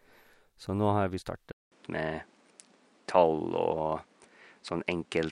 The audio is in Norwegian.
Så nå har vi starta litt med tall og sånn enkelte